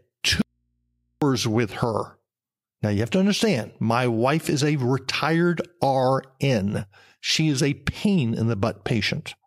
two hours with her. Now, you have to understand, my wife is a retired RN. She is a pain in the butt patient.